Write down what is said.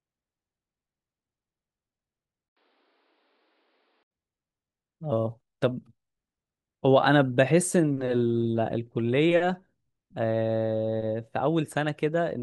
اه طب هو انا بحس ان ال... الكليه آه في اول سنه كده